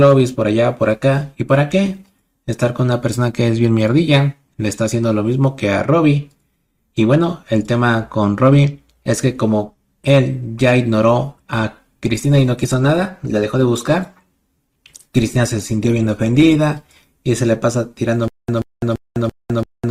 Clovis por allá, por acá. ¿Y para qué? Estar con una persona que es bien mierdilla, le está haciendo lo mismo que a Robbie. Y bueno, el tema con Robbie es que como él ya ignoró a Cristina y no quiso nada, la dejó de buscar. Cristina se sintió bien ofendida y se le pasa tirando